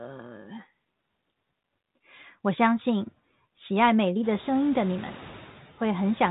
我相信喜爱美丽的声音的你们会很想